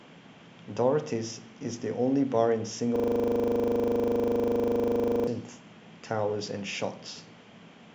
Dorothy's is the only bar in Singapore Absinthe towers and shots